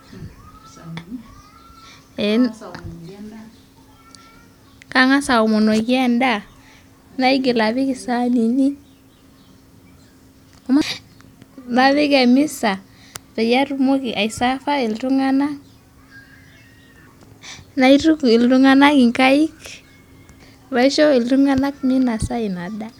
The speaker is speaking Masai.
kang'asa aomonoki end'aa, naigil apik isaanini, napik emisa peyie atumoki aiserver iltung'anak, naituku iltung'anak inkaik, naisho iltung'anak meinosa ina daa